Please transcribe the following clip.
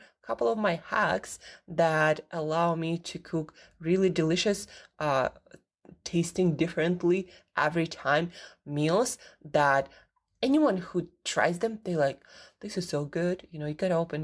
couple of my hacks that allow me to cook really delicious, uh, tasting differently every time meals that anyone who tries them, they like, this is so good. You know, you gotta open